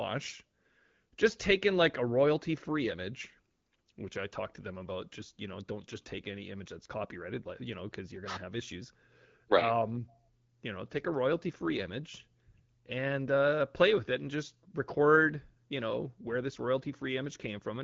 Photomosh, just taking like a royalty free image, which I talked to them about. Just, you know, don't just take any image that's copyrighted, like, you know, because you're going to have issues. Right. Um, you know, take a royalty free image and uh, play with it and just record, you know, where this royalty free image came from and